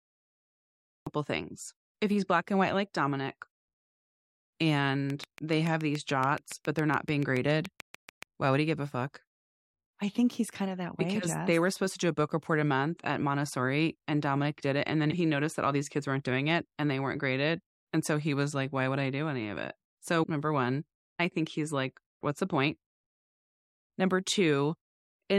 also couple things. If he's black and white like Dominic, and they have these jots, but they're not being graded, why would he give a fuck? I think he's kind of that way. Because Jess. they were supposed to do a book report a month at Montessori, and Dominic did it. And then he noticed that all these kids weren't doing it and they weren't graded. And so he was like, why would I do any of it? So, number one, I think he's like, what's the point? Number two, in